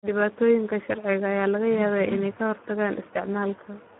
Dhibaatooyinka sharciga ayaa laga yaabaa inay ka hortagaan isticmaalka.